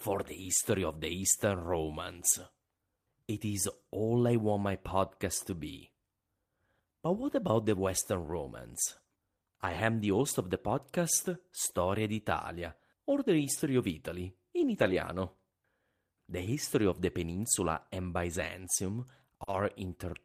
for the history of the Eastern Romance. It is all I want my podcast to be. But what about the Western Romance? I am the host of the podcast Storia d'Italia, or the history of Italy, in Italiano. The history of the peninsula and Byzantium are